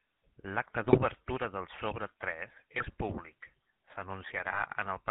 L'acte d'obertura del sobre tres és públic, s'anunciarà en el